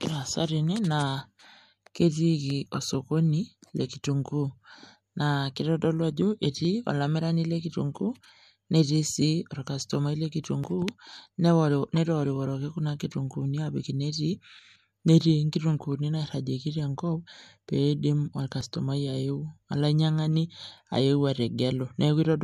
aasa tene naa ktiiki osokoni lekitunkuu naa keitodolu ajo etii olamirani lekitunkuu netii sii orkastomai le kitunkuu netoworiworoki kuna kitunkuuni apik inetii netii inktunkuuni nairagieki tenkop peeidim olainyang'ani ayeu ategelu neeku etodolu